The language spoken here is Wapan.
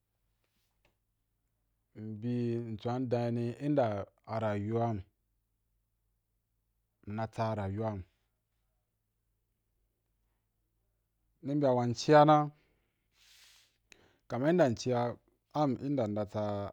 mbi mcu’a indan yi ni inda arayuwam, nna tsa arayuwam, ni bya wan ci a na, kaman inda mci a, am inda nna tsa